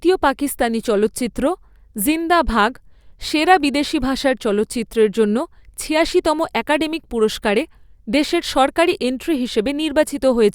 পাকিস্তানি চলচ্চিত্র জিন্দা ভাগ সেরা বিদেশী ভাষার চলচ্চিত্রের জন্য ছিয়াশিতম একাডেমি পুরস্কারে দেশের সরকারী এন্ট্রি হিসাবে নির্বাচিত